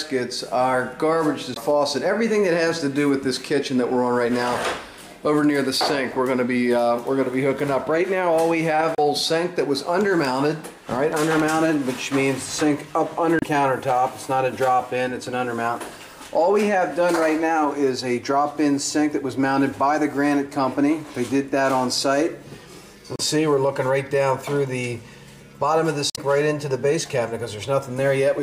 baskets, our garbage faucet, everything that has to do with this kitchen that we're on right now over near the sink. We're going to be uh, we're going to be hooking up. Right now all we have bowl sink that was undermounted, all right, undermounted, which means sink up underneath countertop. It's not a drop in, it's an undermount. All we have done right now is a drop-in sink that was mounted by the Granite Company. They did that on site. And see, we're looking right down through the bottom of the sink right into the base cabinet because there's nothing there yet. We've